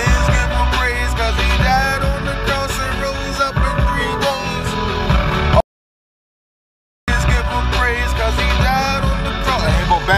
is give him praise, cause he died on the cross and rose up in three days. is give him praise, cause he died on the cross. That ain't go